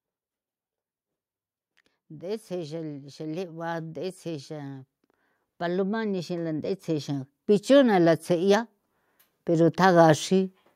nd'e sexan xan legua nd'e sexan paloma nexi la nthetse'e xan pichona la tse'ia pero tjaga xri